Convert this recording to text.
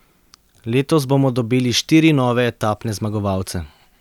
Letos bomo dobili štiri nove etapne zmagovalce.